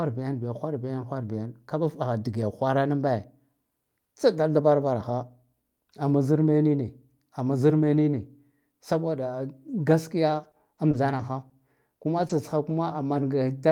hwar ba yan biya hwarba biyan hwarba yan kasa thaha dage hwara ne ambe tsa data da vara varaha amma zar menune ama zar menune saboda gaskiya amthanala kuma tsatsha kuma aa mangitar